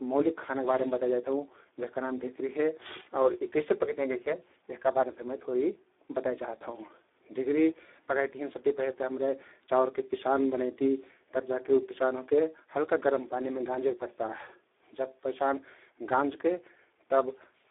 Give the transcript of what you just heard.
मौलिक खानाक बारेम बताइ जाइत हउँ जेहका नाम ढिकरी हे आउर यी कैसे पकैतियाँ कैहके यहका बारेम फे थोरी बताइ चाहथौं । ढिकरी पकाइक तहिन सबति पहिले ते हमरे चाउरके पिसान बनैति तब जाके उ पिसान ओहके हल्का गरम पानीमे गाँजेक पर्ता । जब पसान गाँजके तब